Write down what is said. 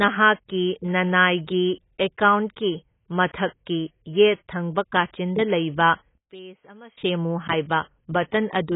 ꯅꯍꯥꯛꯀꯤ ꯅꯅꯥꯏꯒꯤ ꯑꯦꯀꯥꯎꯟꯀꯤ ꯃꯊꯛꯀꯤ ꯌꯦꯠ ꯊꯪꯕ ꯀꯥꯆꯤꯟꯗ ꯂꯩꯕ ꯄꯦꯖ ꯑꯃ ꯁꯦꯝꯃꯨ ꯍꯥꯏꯕ ꯕꯇꯟ ꯑꯗꯨꯗ